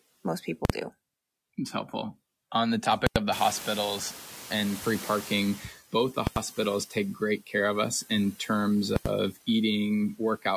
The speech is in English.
most people do. It's helpful. On the topic of the hospitals and free parking, both the hospitals take great care of us in terms of eating, workout